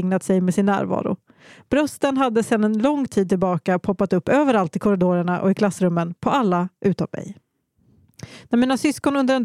sig med sin närvaro. Brösten hade sedan en lång tid tillbaka poppat upp överallt i korridorerna och i klassrummen, på alla utom mig. När mina syskon under en